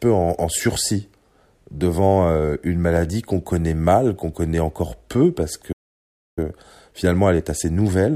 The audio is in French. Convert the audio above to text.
peu en, sursis devant euh, une maladie qu'on connaît mal, qu'on connaît encore peu parce que finalement, elle est assez nouvelle.